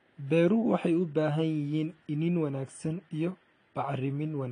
Beeruhu waxay u baahan yihiin iniin wanaagsan iyo bacrimin